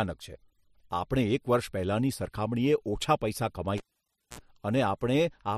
ભયાનક છે! આપણે એક વર્ષ પહેલાંની સરખામણીએ ઓછા પૈસા કમાઈ અને આપણે